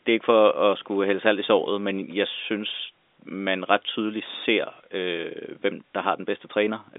det er ikke for at skulle hælde salt i såret, men jeg synes, man ret tydeligt ser, øh, hvem der har den bedste træner af